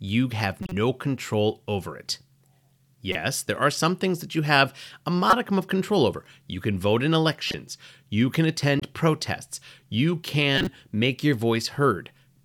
you have no control over it. Yes, there are some things that you have a modicum of control over. You can vote in elections. You can attend protests. You can make your voice heard.